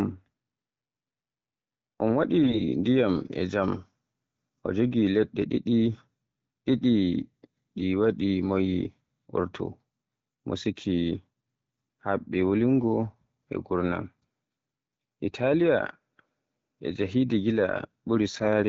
on waɗi ndiyam e jam, o jogii ladde ɗiɗi ɗiɗi ɗi o waɗi moƴƴi e artu, musiiki, laɓɓi, wullunde, e ngurndan. Italiya on njahiidii gila ɓuri sare